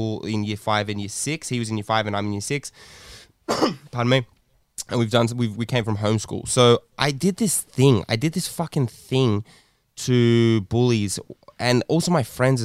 in year five and year six. He was in year five, and I'm in year six. Pardon me and we've done we we came from homeschool. So I did this thing. I did this fucking thing to bullies and also my friends